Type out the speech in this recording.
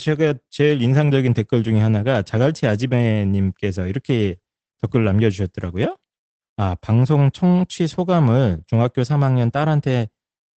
제가 제일 인상적인 댓글 중에 하나가 자갈치 아지매님께서 이렇게 댓글 남겨주셨더라고요. 아 방송 청취 소감을 중학교 3학년 딸한테